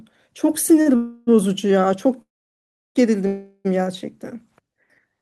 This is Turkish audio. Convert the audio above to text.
Çok sinir bozucu ya. Çok gerildim gerçekten.